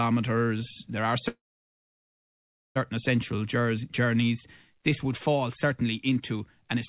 kilometres. There are certain essential journeys. This would fall certainly into an